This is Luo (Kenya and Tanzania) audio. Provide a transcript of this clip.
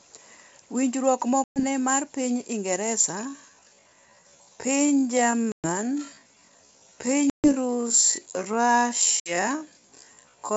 Winjruok moko ne mar piny Ingresa, piny Jerman, piny Rusia